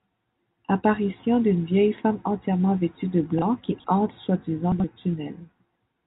Apparitions d'une vieille femme entièrement vêtue de blanc, qui hante soi-disant le tunnel.